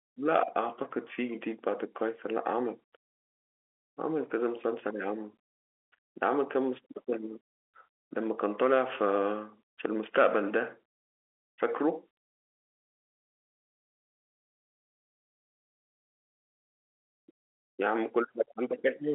لا اعتقد في جديد بعد القيصر لا عمل عمل كذا مسلسل يا عم ده عمل كام مسلسل لما كان طالع في في المستقبل ده فاكره يا عم كل ما كان عندك اسم